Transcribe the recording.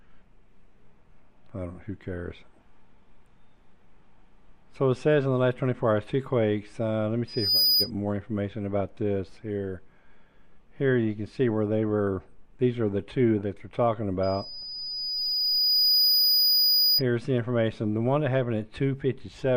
I don't know, who cares? So it says in the last 24 hours, two quakes. Uh, let me see if I can get more information about this here. Here you can see where they were, these are the two that they're talking about here's the information. The one that happened at 2:57.